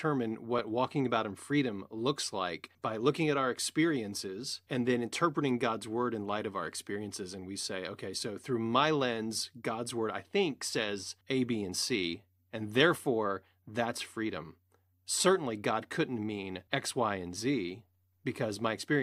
determine what walking about in freedom looks like by looking at our experiences and then interpreting God's word in light of our experiences. And we say, okay, so through my lens, God's word, I think, says A, B, and C, and therefore that's freedom. Certainly, God couldn't mean X, Y, and Z because my experience